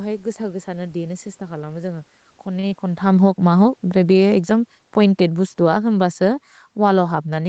है गिस गिस न दिन सिस्त कलम्। जन्ग् खोन्द्ने खोन्द्थम् होक् महोक्। रे बिअ एग्जम् पोइन्तेद् बूस्त् दोअ। अगम् बसे वलो हब्दने बिअ